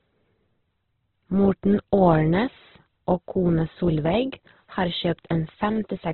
Morten Aarnes og kona Solveig har kjøpt en 56